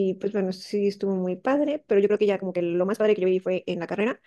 pues bueno, sí estuvo muy padre, pero yo creo que ya como que lo más padre que yo viví fue en la carrera